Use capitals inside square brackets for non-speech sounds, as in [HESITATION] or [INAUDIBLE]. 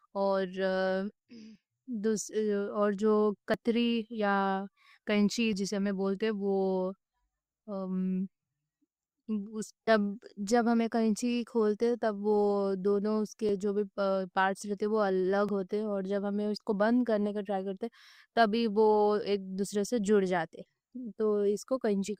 اور جو کتری یا کنچی جسے ہم بولتے، جب ہم کنچی کھولتے تب [HESITATION] دونوں اس کے پارٹس الگ ہوتے، اور جب ہم اسے بند کرنے کا ٹرائے کرتے تب ہی وہ ایک دوسرے سے جڑ جاتے، تو اس کو کٹ